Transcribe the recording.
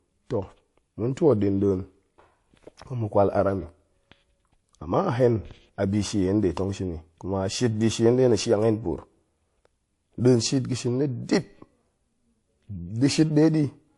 toh, ma̱n twoot ɗi nɗin pa̱ mu kwal aram i, ama hen, a bi shie hen ɗe tong shin i, kuma shit dishie nɗe na̱ shiang hen puur, nɗin shit ga̱ shin na̱ dip nda̱ shit ɗe ɗi